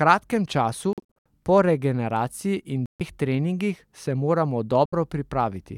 kratkem času, po regeneraciji in dveh treningih, se moramo dobro pripraviti.